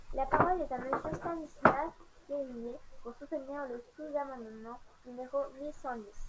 La parole est à Monsieur Stanislas Guerini, pour soutenir le sous-amendement numéro mille cent dix.